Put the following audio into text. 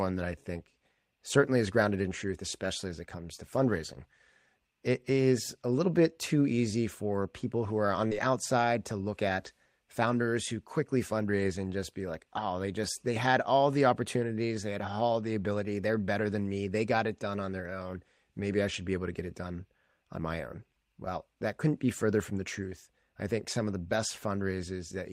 one that I think certainly is grounded in truth, especially as it comes to fundraising. It is a little bit too easy for people who are on the outside to look at founders who quickly fundraise and just be like, oh, they just, they had all the opportunities, they had all the ability, they're better than me, they got it done on their own. Maybe I should be able to get it done on my own. Well, that couldn't be further from the truth. I think some of the best fundraisers that